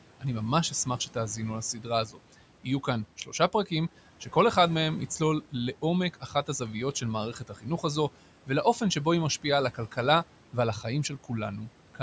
אני ממש אשמח שתאזינו לסדרה הזו. יהיו כאן שלושה פרקים, שכל אחד מהם יצלול לעומק אחת הזוויות של מערכת החינוך הזו, ולאופן שבו היא משפיעה על הכלכלה ועל החיים של כולנו,